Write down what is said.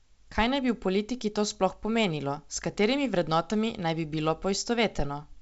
Kaj naj bi v politiki to sploh pomenilo, s katerimi vrednotami naj bi bilo poistoveteno?